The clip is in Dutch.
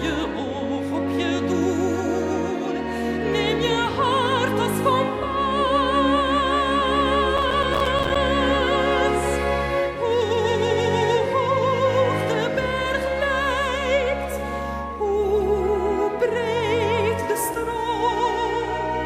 Oh.